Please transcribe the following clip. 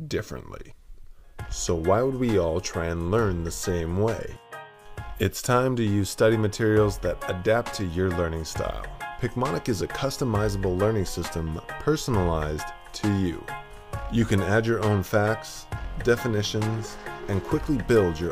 differently. So why would we all try and learn the same way? It's time to use study materials that adapt to your learning style. Picmonic is a customizable learning system personalized to you. You can add your own facts, definitions, and quickly build your